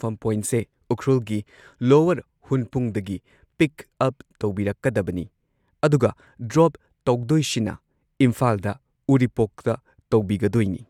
ꯇꯧꯐꯝ ꯄꯣꯢꯟꯠꯁꯦ ꯎꯈ꯭ꯔꯨꯜꯒꯤ ꯂꯣꯋꯔ ꯍꯨꯟꯄꯨꯡꯗꯒꯤ ꯄꯤꯛ ꯑꯞ ꯇꯧꯕꯤꯔꯛꯀꯗꯕꯅꯤ ꯑꯗꯨꯒ ꯗ꯭ꯔꯣꯞ ꯇꯧꯕꯤꯗꯣꯏꯁꯤꯅ ꯏꯝꯐꯥꯜꯗ ꯎꯔꯤꯄꯣꯛꯇ ꯇꯧꯗꯣꯢꯁꯤꯅ꯫